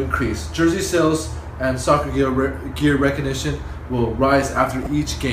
increase. Jersey sales and soccer gear, re gear recognition will rise after each